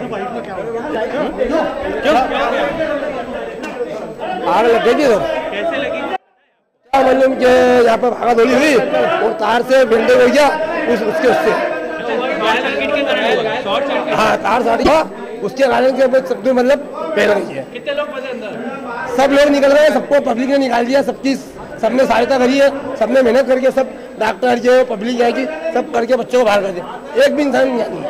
लग गई थी सर कैसे लगी क्या मालूम के यहाँ पर भागा धोली हुई और तार से बिल्डिंग हो गया उस उसके उससे हाँ तार हुआ उसके कारण से सब मतलब पहले गई है कितने लोग अंदर सब लोग निकल रहे हैं सबको पब्लिक ने निकाल दिया सबकी सबने सहायता करी है सबने मेहनत करके सब डॉक्टर ये पब्लिक जाएगी सब करके बच्चों को बाहर कर दे एक भी इंसान नहीं